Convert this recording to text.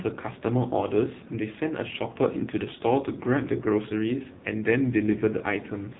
a customer orders they send a shopper into the store to grab the groceries and then deliver the items